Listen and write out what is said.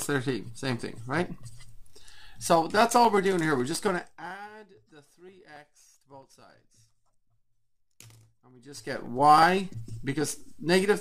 13, same thing, right? So that's all we're doing here. We're just going to add the 3x to both sides. And we just get y, because negative